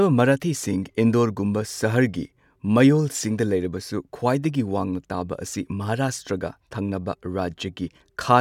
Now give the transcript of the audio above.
ꯃꯔꯥꯊꯤꯁꯤꯡ ꯏꯟꯗꯣꯔꯒꯨꯝꯕ ꯁꯍꯔꯒꯤ ꯃꯌꯣꯜꯁꯤꯡꯗ ꯂꯩꯔꯕꯁꯨ, ꯈ꯭ꯋꯥꯏꯗꯒꯤ ꯋꯥꯡꯅ ꯇꯥꯕ ꯑꯁꯤ ꯃꯍꯥꯔꯥꯁꯇ꯭ꯔꯥꯒ ꯊꯪꯅꯕ ꯔꯥꯖ꯭ꯌꯒꯤ ꯈꯥ